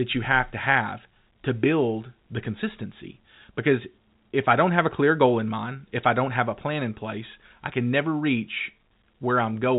that you have to have to build the consistency. Because if I don't have a clear goal in mind, if I don't have a plan in place, I can never reach where I'm